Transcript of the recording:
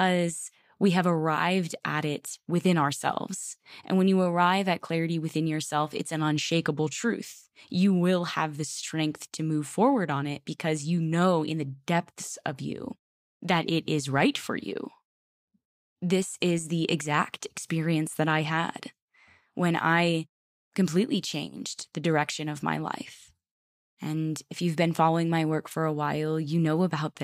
because we have arrived at it within ourselves. And when you arrive at clarity within yourself, it's an unshakable truth. You will have the strength to move forward on it because you know in the depths of you that it is right for you. This is the exact experience that I had when I completely changed the direction of my life. And if you've been following my work for a while, you know about